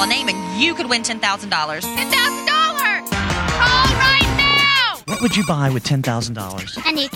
a name and you could win $10,000. $10,000! Call right what would you buy with $10,000? A new